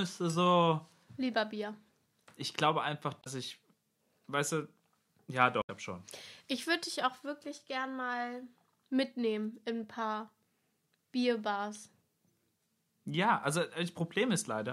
müsste, so. Lieber Bier. Ich glaube einfach, dass ich, weißt du, ja doch, glaube schon. Ich würde dich auch wirklich gern mal mitnehmen in ein paar Bierbars. Ja, also das Problem ist leider,